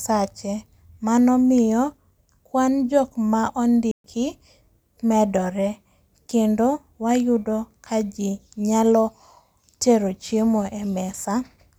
osache. Mano miyo wan jok ma ondiki medore. Kendo wayudo ka ji nyalo tero chiemo e mesa